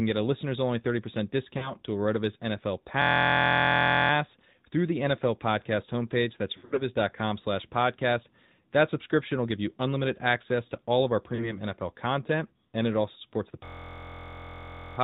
can get a listeners only 30% discount to a Rotoviz NFL pass through the NFL podcast homepage. That's rotoviz.com slash podcast. That subscription will give you unlimited access to all of our premium NFL content, and it also supports the